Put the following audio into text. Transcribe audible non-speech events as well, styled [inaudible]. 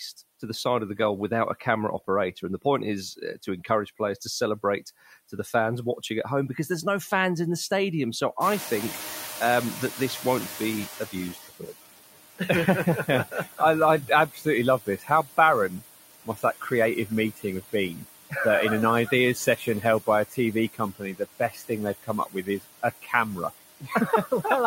to the side of the goal without a camera operator, and the point is uh, to encourage players to celebrate to the fans watching at home because there's no fans in the stadium. So I think um, that this won't be abused at all. [laughs] I, I absolutely love this. How barren must that creative meeting have been that in an [laughs] ideas session held by a TV company, the best thing they've come up with is a camera. [laughs] well, I was